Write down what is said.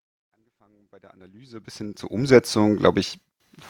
angefangen bei der Analyse bis hin zur Umsetzung, glaube ich,